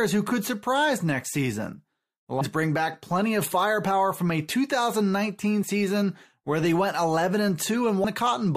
who could surprise next season. The Lions bring back plenty of firepower from a 2019 season where they went 11 and 2 and the Cotton